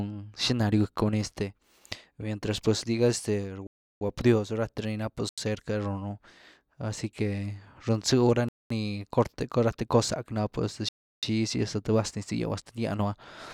cun xina ryu-gëckyw ni este mientras pues liga este rguap dios’u ráthe ra ni nápu cerck' runu, ahora si que run zëw ra ni cort’e-co, rathe cos zack ni rapu, pues xyzy hasta th vaz niz ni gýew’a hasta th lat gýanu’a